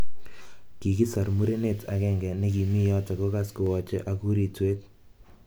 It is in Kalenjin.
Kikisar murenet ak genge nikimi yotok kokas kowache ak uritwet.